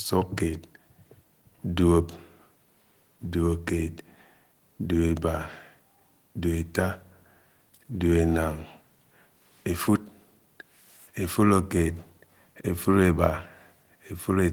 ùsúukeéd, duop, duõkeéd, duõetá, duoétá, duóenáng, efùd, efùdkéed, efuìebà, efudeta,